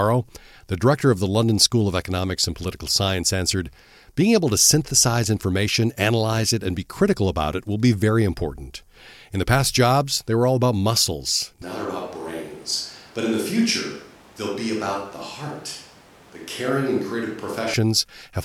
the director of the London School of Economics and Political Science answered, Being able to synthesize information, analyze it, and be critical about it will be very important. In the past jobs, they were all about muscles. Now they're about brains. But in the future, they'll be about the heart. The caring and creative professions have